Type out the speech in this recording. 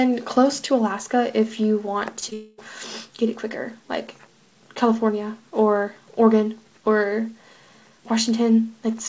and close to Alaska if you want to get it quicker, like California or Oregon or Washington, like